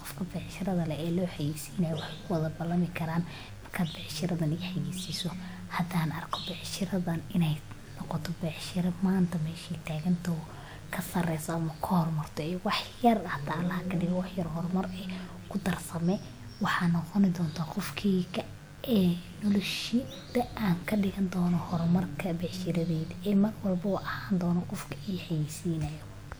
mar walba ii xayeysinayo.